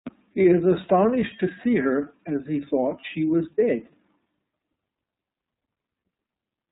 He is astonished to see her, as he thought she was dead.